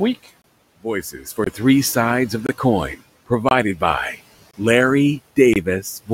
week. Voices for three sides of the coin, provided by LarryDavisVoice.com